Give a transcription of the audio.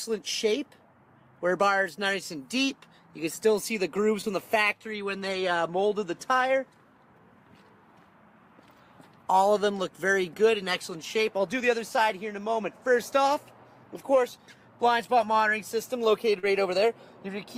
excellent shape wear bars nice and deep. You can still see the grooves from the factory when they uh, molded the tire. All of them look very good in excellent shape. I'll do the other side here in a moment. First off, of course, blind spot monitoring system located right over there. You have your